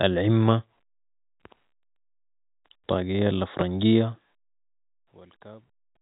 العمة ، الطاقية الافرنجية